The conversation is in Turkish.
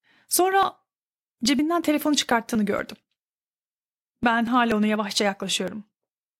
Sonra cebinden telefonu çıkarttığını gördüm. Ben hala ona yavaşça yaklaşıyorum